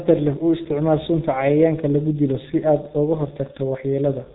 leh u isticmaal sunta cayayaanka lagu dilo si aad uga hortagto waxyeelada.